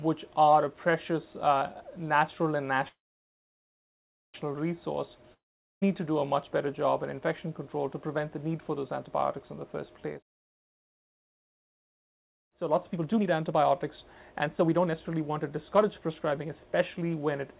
which are a precious uh, natural and national resource, need to do a much better job in infection control to prevent the need for those antibiotics in the first place. So lots of people do need antibiotics, and so we don't necessarily want to discourage prescribing, especially when it